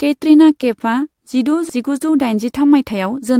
केटरिना केफआ जिद' जिगुजौ दाइनजिथाम मायथाइयाव